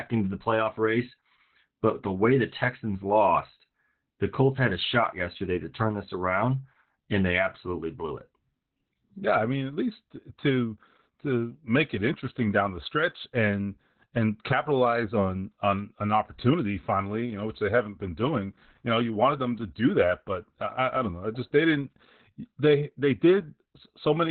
into the playoff race, but the way the Texans lost, the Colts had a shot yesterday to turn this around, and they absolutely blew it. Yeah, I mean, at least to to make it interesting down the stretch and and capitalize on on an opportunity finally, you know, which they haven't been doing. You know, you wanted them to do that, but I, I don't know. It just they didn't. They they did so many